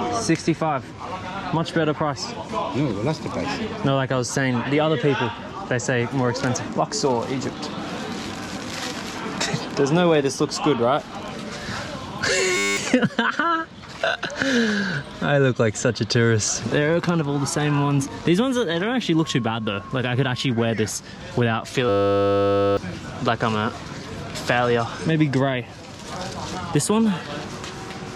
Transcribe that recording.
65. Much better price. No, that's the price. No, like I was saying, the other people, they say more expensive. Luxor, Egypt. There's no way this looks good, right? I look like such a tourist. They're kind of all the same ones. These ones, they don't actually look too bad though. Like I could actually wear this without feeling like I'm a failure. Maybe grey. This one,